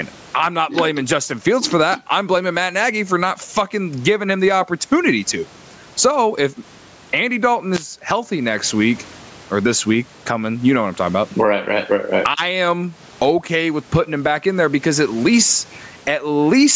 in. I'm not blaming Justin Fields for that. I'm blaming Matt Nagy for not fucking giving him the opportunity to. So if Andy Dalton is healthy next week or this week coming, you know what I'm talking about. Right, right, right, right. I am okay with putting him back in there because at least, at least